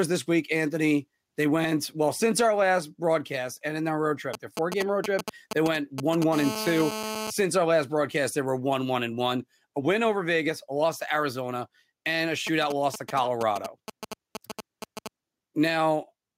this week, Anthony. They went well since our last broadcast and in their road trip, their four game road trip, they went one one and two. Since our last broadcast, they were one one and one. A win over Vegas, a loss to Arizona, and a shootout loss to Colorado. Now